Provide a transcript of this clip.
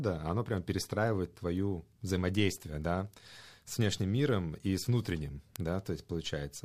а оно оно прям перестраивает твою взаимодействие, да, с внешним миром и с внутренним, да, то есть получается